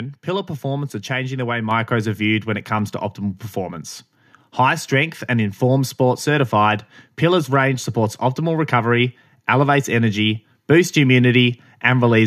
Pillar Performance are changing the way micros are viewed when it comes to optimal performance. High strength and informed sports certified, Pillar's range supports optimal recovery, elevates energy, boosts immunity, and relieves